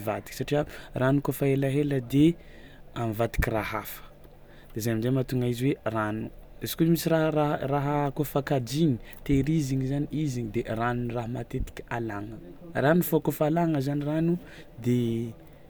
mivadiky satria rano kaofa elaela de a mivadiky raha hafa de zay amin-jay mahatogna izy hoe rano, izy kôa misy raha raha raha kaofa kajiagny tehirizigny zany iziny de rano raha matetiky alàgna, rano fao kaofa alàgna zany rano de